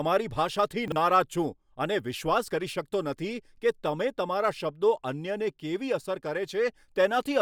તમારી ભાષાથી નારાજ છું અને વિશ્વાસ કરી શકતો નથી કે તમે તમારા શબ્દો અન્યને કેવી અસર કરે છે, તેનાથી